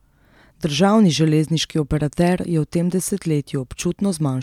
Državni železniški operater je v tem desetletju občutno zmanjšal